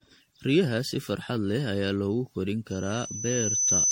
Riyaha si farxad leh ayaa loogu korin karaa beerta.